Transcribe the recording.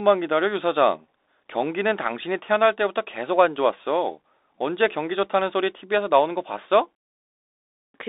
좀만 기다려 유사장. 경기는 당신이 태어날 때부터 계속 안 좋았어. 언제 경기 좋다는 소리 TV에서 나오는 거 봤어?